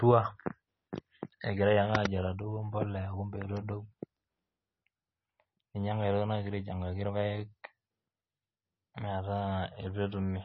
atuaa negirai aake aajo etadouwa imbolea kumbe eitu edou ninye nkae toki nagira aivhangaki irpaek metaa etu etumi